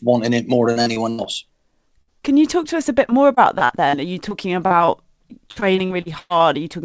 wanting it more than anyone else. Can you talk to us a bit more about that? Then, are you talking about training really hard? Are you talking